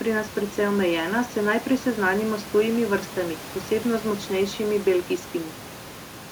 pri nas precej omejena, se najprej seznanimo s tujimi vrstami, posebno z močnejšimi belgijskimi.